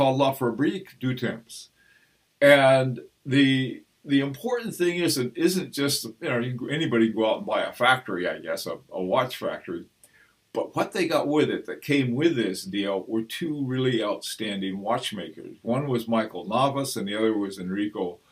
called La Fabrique du Temps. And the the important thing is it isn't just you know anybody can go out and buy a factory, I guess, a, a watch factory. But what they got with it that came with this deal were two really outstanding watchmakers. One was Michael Navas and the other was Enrico